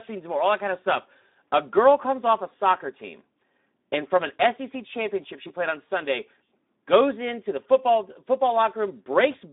means more, all that kind of stuff. A girl comes off a soccer team and from an SEC championship she played on Sunday, goes into the football, football locker room, breaks